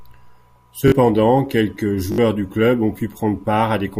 Cependant, quelques joueurs du club ont pu prendre part à des